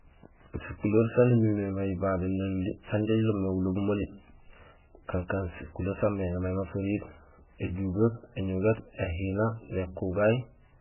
Siculeer saan imimé may babé noli sanja jiloob mé gulobub oli kankaan siculeer saméŋé ma fariir: éjugeek, énugéét, éhina, ékugay